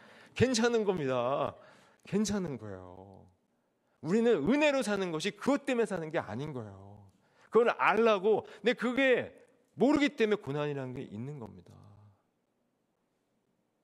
괜찮은 겁니다. 괜찮은 거예요. 우리는 은혜로 사는 것이 그것 때문에 사는 게 아닌 거예요. 그걸 알라고, 근데 그게 모르기 때문에 고난이라는 게 있는 겁니다.